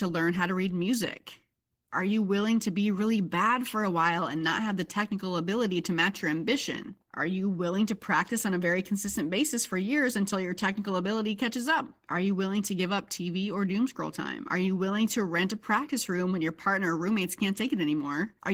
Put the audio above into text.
to learn how to read music? Are you willing to be really bad for a while and not have the technical ability to match your ambition? Are you willing to practice on a very consistent basis for years until your technical ability catches up? Are you willing to give up TV or doom scroll time? Are you willing to rent a practice room when your partner or roommates can't take it anymore? Are